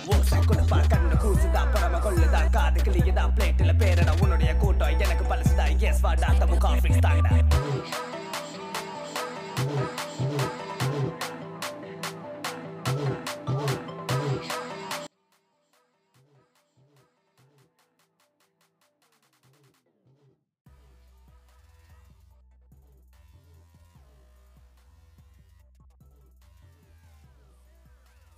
ஓசை கொடுப்பா கண்ணு கூசுதா பரம கொள்ளுதா காது கிளியுதா பிளேட்டில் பேரடா உன்னுடைய கூட்டம் எனக்கு பழசுதா எஸ் வாடா தமு காஃபிக்ஸ் தாங்கடா Thank you.